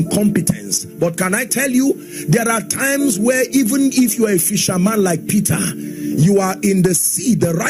competence. But can I tell you, there are times where even if you're a fisherman like Peter, you are in the sea, the right